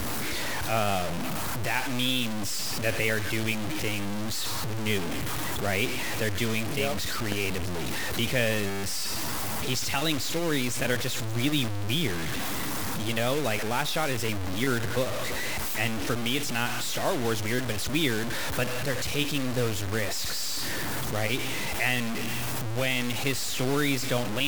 Um, that means that they are doing things new, right? They're doing things yep. creatively because he's telling stories that are just really weird. You know, like Last Shot is a weird book and for me, it's not Star Wars weird, but it's weird. But they're taking those risks, right? And when his stories don't